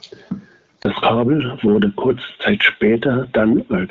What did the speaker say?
Das Kabel wurde kurze Zeit später dann als